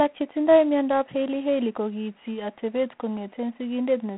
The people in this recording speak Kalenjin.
alak che tindo mnyandoap Hailey Hailey kokiinti atepet kong'eten sigindeet ne